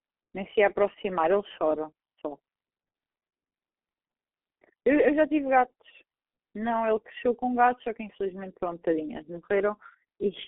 nem se ia aproximar, ele chora só. Eu, eu já tive gatos. Não, ele cresceu com gatos, só que infelizmente, pronto, tadinhas, morreram e,